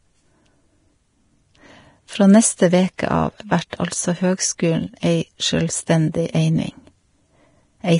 Frå neste veke av vert altså høgskulen ei sjølvstendig eining,